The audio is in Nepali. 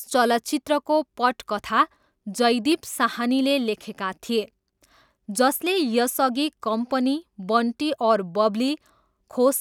चलचित्रको पटकथा जयदीप साहनीले लेखेका थिए, जसले यसअघि कम्पनी, बन्टी और बबली, खोसला